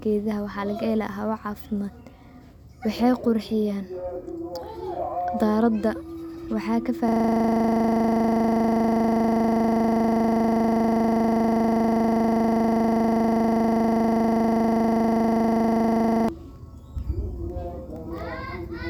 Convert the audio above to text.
gedaha, waxaa laga hela hawa caafimad, waxay qurxiyan darada, waxa ka